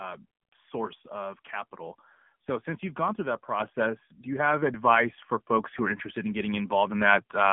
uh, source of capital. So, since you've gone through that process, do you have advice for folks who are interested in getting involved in that um,